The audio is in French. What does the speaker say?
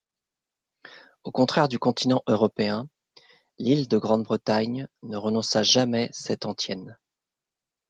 Au contraire du continent européen, l'Ile de Grande-Bretagne ne renonça jamais cette antienne.